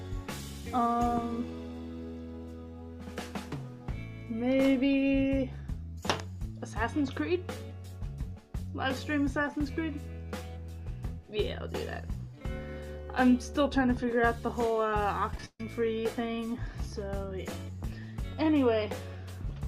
Um, maybe Assassin's Creed? Live stream Assassin's Creed? Yeah, I'll do that. I'm still trying to figure out the whole uh, Oxenfree thing, so yeah. Anyway,